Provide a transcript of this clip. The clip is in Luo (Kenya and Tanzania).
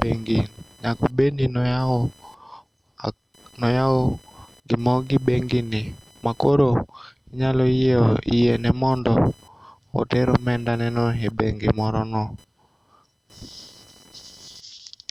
bengi nyklobedni noyao gi bengini makoro nyalo yiene mondo oter omenda neno e bengi morono.